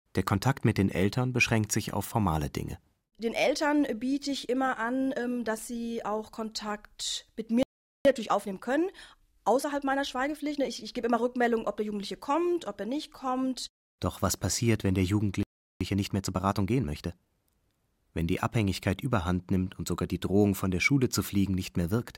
Der Kontakt mit den Eltern beschränkt sich auf formale Dinge. Den Eltern biete ich immer an, ähm, dass sie auch Kontakt mit mir natürlich aufnehmen können, außerhalb meiner Schweigepflicht. Ne? Ich, ich gebe immer Rückmeldung, ob der Jugendliche kommt, ob er nicht kommt. Doch was passiert, wenn der Jugendliche nicht mehr zur Beratung gehen möchte? wenn die Abhängigkeit überhand nimmt und sogar die Drohung von der Schule zu fliegen nicht mehr wirkt.